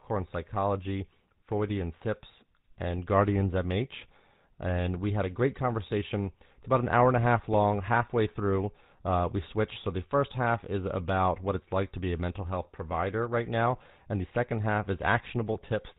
Popcorn Psychology, Freudian Sips, and Guardians MH. And we had a great conversation. It's about an hour and a half long. Halfway through, uh, we switched. So the first half is about what it's like to be a mental health provider right now. And the second half is actionable tips